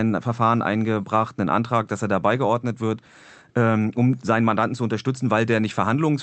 ein Verfahren eingebracht, einen Antrag, dass er dabei geordnet wird, ähm, um seinen Mandanten zu unterstützen, weil der nicht verhandlungsfähig